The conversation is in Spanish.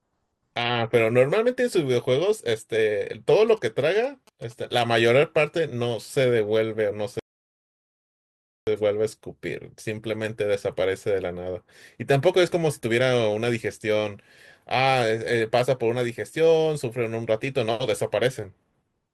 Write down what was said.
Ah, pero normalmente en sus videojuegos, este, todo lo que traga, este, la mayor parte no se devuelve o no se devuelve a escupir, simplemente desaparece de la nada. Y tampoco es como si tuviera una digestión. Ah, es- eh, pasa por una digestión, sufren un ratito, no, desaparecen,